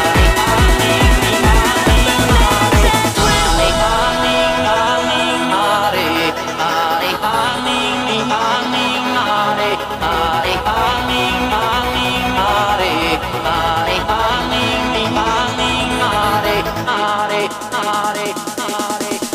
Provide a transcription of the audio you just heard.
Hare, Hare, Hare.